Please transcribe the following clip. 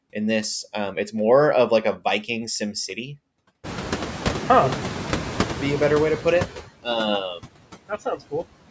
In this, um, it's more of like a Viking Sim City. Huh. Be a better way to put it. Um, that sounds cool.